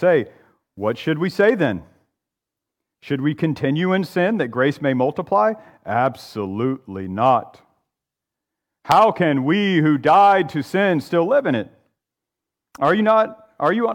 say, What should we say then? Should we continue in sin that grace may multiply? Absolutely not. How can we who died to sin still live in it? Are you not are you